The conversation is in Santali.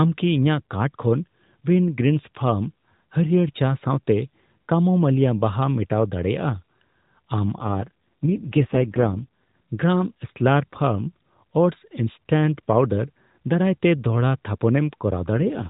ᱟᱢ ᱠᱤ ᱤᱧᱟᱜ ᱠᱟᱨᱴ ᱠᱷᱚᱱ ᱣᱤᱱᱜᱨᱤᱱᱥ ᱯᱷᱟᱨᱢ ᱦᱟᱹᱲᱭᱟᱹᱨ ᱪᱟ ᱥᱟᱣᱛᱮ ᱠᱟᱢᱳᱢᱟᱭᱤᱞ ᱵᱟᱦᱟ ᱢᱮᱴᱟᱣ ᱫᱟᱲᱮᱭᱟᱜ ᱟᱢ ᱟᱨ ᱢᱤᱛᱜᱮᱥᱟᱭ gram , gram Slurrp farm oats instant powder ᱫᱟᱨᱟᱭᱛᱮ ᱫᱚᱲᱦᱟ ᱛᱷᱟᱯᱚᱱᱮᱢ ᱠᱚᱨᱟᱣ ᱫᱟᱲᱮᱭᱟᱜᱼᱟ